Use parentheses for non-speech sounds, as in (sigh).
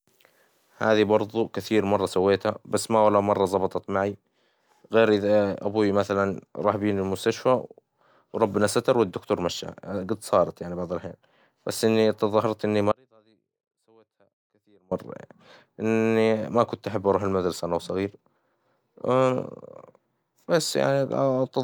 هذي برضو كثير مرة سويتها بس ما ولا مرة ظبطت معي، غير إذا (hesitation) أبوي مثلا راح بيني للمستشفى وربنا ستر والدكتور مشاه، قد صارت يعني بعض الأحيان، بس إني تظاهرت إني مريض مرة يعني، إني ما كنت أحب أروح المدرسة أنا صغير، (hesitation) بس يعني